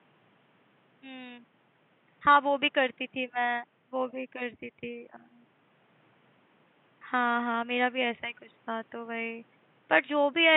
हम्म हाँ वो भी करती थी मैं वो भी करती थी हाँ। हाँ हाँ मेरा भी ऐसा ही कुछ था तो भाई पर जो भी है